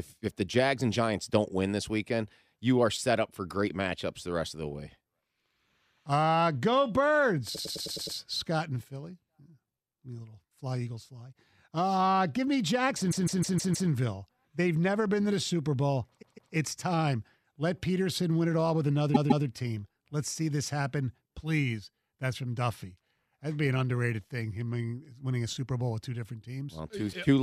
if if the Jags and Giants don't win this weekend, you are set up for great matchups the rest of the way. Uh, go Birds, Scott and Philly. Me little fly Eagles fly. Uh, give me Jacksonville. They've never been to the Super Bowl. It's time. Let Pederson win it all with another team. Let's see this happen, please. That's from Duffy. That'd be an underrated thing, him winning a Super Bowl with two different teams. Well, two, two